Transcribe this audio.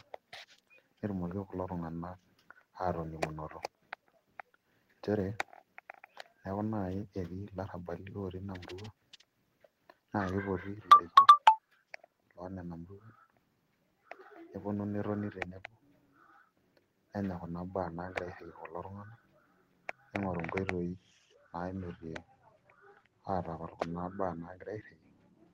netumoki ltunganak atiningunoto nchere teneaku nai olarabal na kipoti neponu netoni tenebo kulo tunganak neingoru nkoitoi